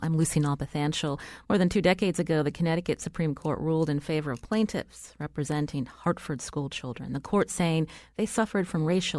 I'm Lucy Nalpathanchel. More than two decades ago, the Connecticut Supreme Court ruled in favor of plaintiffs representing Hartford school children. The court saying they suffered from racial